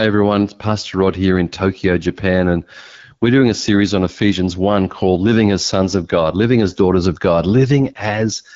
everyone. It's Pastor Rod here in Tokyo, Japan, and we're doing a series on Ephesians 1 called Living as Sons of God, Living as Daughters of God, Living as